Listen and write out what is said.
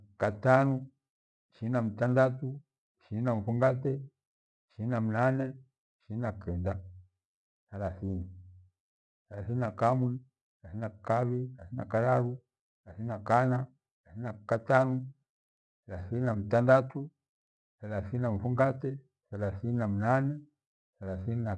katanu, ishirini na mtandatu, ishirini na mfungate, ishirini na mnane ishirini na kenda, thelathini, thelathini na kamwi, thalathini na kabhi, thalathini na kararu, thalathini na kana, thalathini na katanu, thalathini na matandalu, thalathini na mfungate, thalathini na mnane, thalathini na